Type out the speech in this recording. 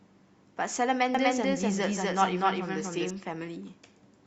but salamanders and lizards are not even from the same family